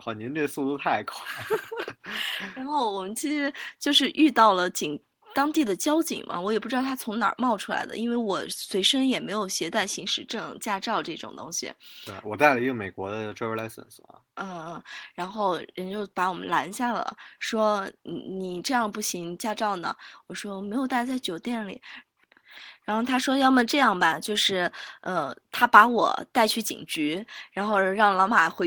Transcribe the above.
哈，您这速度太快。然后我们其实就是遇到了警。当地的交警嘛，我也不知道他从哪儿冒出来的，因为我随身也没有携带行驶证、驾照这种东西。对，我带了一个美国的 driver license 啊。嗯，然后人就把我们拦下了，说你这样不行，驾照呢？我说没有带在酒店里。然后他说，要么这样吧，就是呃，他把我带去警局，然后让老马回